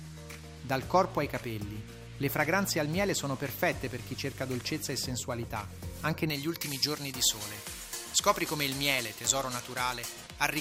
Dal corpo ai capelli, le fragranze al miele sono perfette per chi cerca dolcezza e sensualità, anche negli ultimi giorni di sole. Scopri come il miele, tesoro naturale,